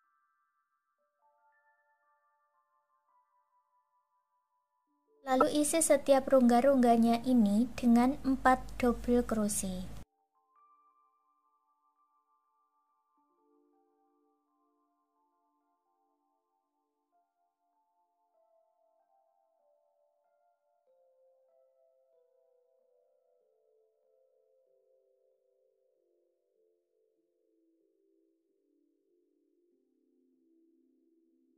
Lalu isi setiap rongga-rongganya ini dengan 4 double crochet.